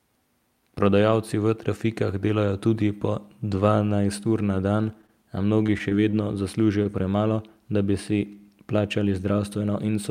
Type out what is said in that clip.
Prodajalci v trafikah delajo tudi po dvanajst ur na dan, a mnogi še vedno zaslužijo premalo, da bi si plačali zdravstveno in